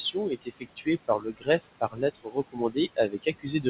est effectuée par le greffe par lettre recommandée avec accusé de réception.